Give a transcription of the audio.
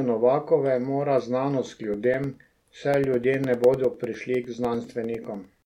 Novakove mora znanost k ljudem, saj ljudje ne bodo prišli k znanstvenikom.